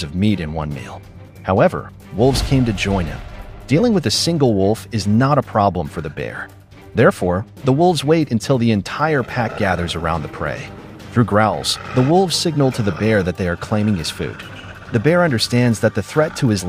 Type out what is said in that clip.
of meat in one meal. However, wolves came to join him. Dealing with a single wolf is not a problem for the bear. Therefore, the wolves wait until the entire pack gathers around the prey. Through growls, the wolves signal to the bear that they are claiming his food. The bear understands that the threat to his